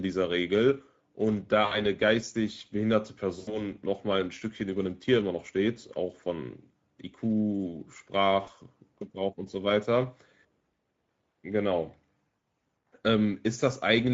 dieser Regel. Und da eine geistig behinderte Person nochmal ein Stückchen über einem Tier immer noch steht, auch von IQ, Sprachgebrauch und so weiter, genau, ähm, ist das eigentlich